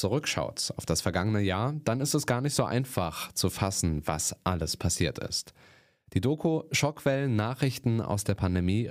zurückschaut auf das vergangene Jahr, dann ist es gar nicht so einfach zu fassen, was alles passiert ist. Die Doku Schockwellen Nachrichten aus der Pandemie